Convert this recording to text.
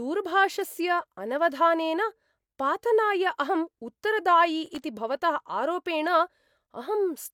दूरभाषस्य अनवधानेन पातनाय अहं उत्तरदायी इति भवतः आरोपेण अहं